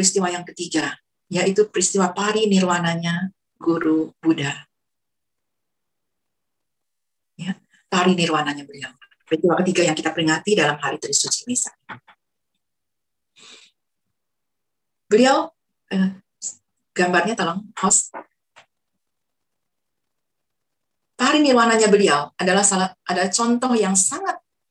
peristiwa yang ketiga, yaitu peristiwa pari nirwananya Guru Buddha. Ya, pari nirwananya beliau. Peristiwa ketiga yang kita peringati dalam hari Trisuci Misa. Beliau, eh, gambarnya tolong, host. Pari nirwananya beliau adalah salah ada contoh yang sangat